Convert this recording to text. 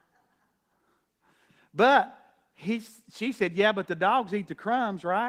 But he, she said, Yeah, but the dogs eat the crumbs, right?